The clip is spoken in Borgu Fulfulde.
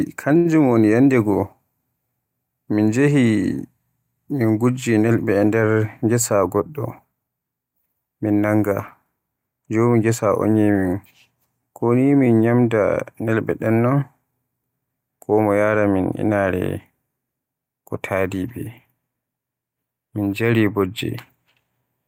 kanjum woni yanndegoo min ngujjoy nelɓe e nder gessa goɗɗo, min nanga, joomu gessa wiyi min koni min nyamda nelɓe den non ko mo yaraa min inaare taadiɓe. Min njari bojji